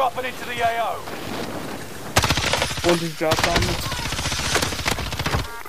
dropping into the AO. One just dropped on me.